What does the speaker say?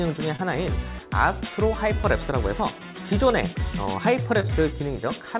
중에 하나인 아스트로 하이퍼랩스라고 해서 기존의 어, 하이퍼랩스 기능이죠.